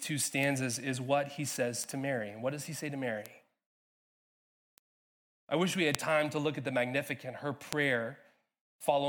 two stanzas is what he says to Mary. What does he say to Mary? I wish we had time to look at the Magnificat. her prayer following